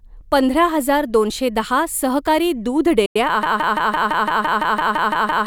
पंधरा हजार दोनशे दहा सहकारी दूध डेअऱ्या आहेत,